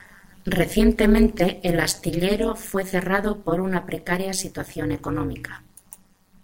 Recientemente el astillero fue cerrado por una precaria situación económica.